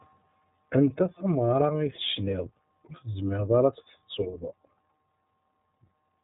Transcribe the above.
Anta tameɣra i tecniḍ, ur tezmireḍ ara ad tt-tettuḍ?